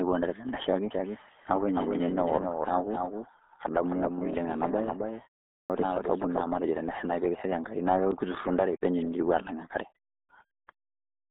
nepuo ntare teneshaiki, neeku penyo ninye neoro. Neeku, kadamu oleng enabae, ore sababu naa matejo tenesha nai pikishaiki Enkai, neeku kiturrurro ntare penyo niitieu atalang' enkare.